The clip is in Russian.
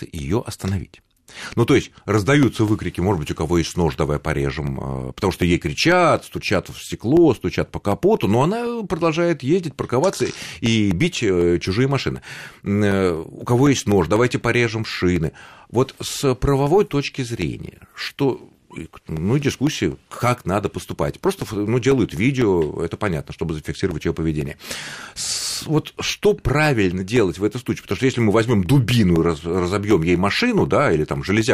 ее остановить. Ну, то есть раздаются выкрики, может быть, у кого есть нож, давай порежем, э, потому что ей кричат, стучат в стекло, стучат по капоту, но она продолжает ездить, парковаться и бить э, чужие машины. Э, у кого есть нож, давайте порежем шины. Вот с правовой точки зрения, что ну, дискуссии, как надо поступать. Просто ну, делают видео, это понятно, чтобы зафиксировать ее поведение. С, вот что правильно делать в этом случае? Потому что если мы возьмем дубину и раз, разобьем ей машину, да, или там железяку